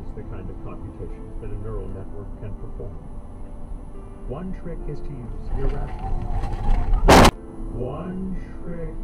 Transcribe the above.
the kind of computations that a neural network can perform. One trick is to use your rational. One trick